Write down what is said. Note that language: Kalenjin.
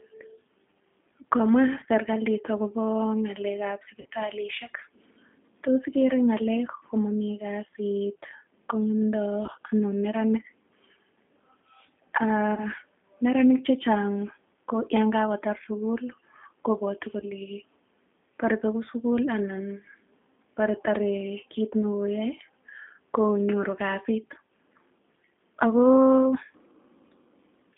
komwa serkalit akobo ngalekab sipitalishek toss igere ngalek komomi kazit kongem look anan neraninik aah neranik chechang ko yoon kakotar suguli kobwoti kole bore begu suguli anan bore tore kitnekoyoe konyoru kazit agoo